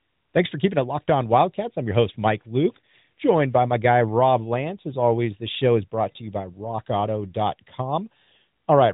Thanks for keeping it locked on Wildcats. I'm your host, Mike Luke, joined by my guy, Rob Lance. As always, this show is brought to you by rockauto.com. All right,